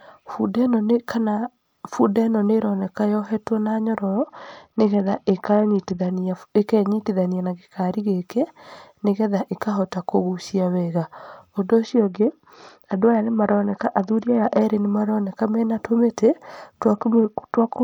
bunda ĩno kana bunda ĩno nĩroneka yohetwo na nyorororo nĩgetha ĩkanyitithania ĩkenyitithania na gĩkari gĩkĩ, nĩgetha ĩkahota kũgucia wega. Ũndũ ũcio ũngĩ, andũ aya nĩmaroneka, athuri aya erĩ nĩmaroneka mena tũmĩtĩ twa kũmĩ twa